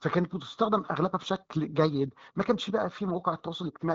فكانت بتستخدم اغلبها بشكل جيد ما كانش بقى في مواقع التواصل الاجتماعي